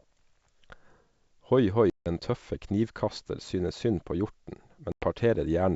Hoi-hoi, den tøffe knivkaster synes synd på hjorten, men parterer gjerne